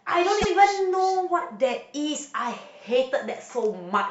I don't even know what that is I hated that so much